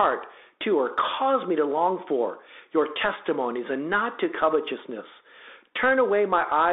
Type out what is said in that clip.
heart to or cause me to long for your testimonies and not to covetousness. Turn away my eyes